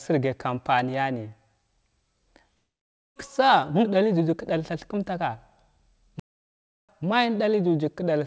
sirgay kən ampanəy nəy maktsa məng dala jujzg ka dala thath kum taka’a may ɗala jujzd ka ɗala